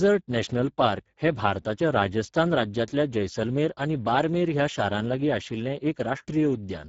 Desert national park' हें भारताच्या राजस्थान राज्यांतल्या जैसलमेर आनी बार्मेर ह्या शारांलागीं आशिल्लें एक राश्ट्रीय उद्यान.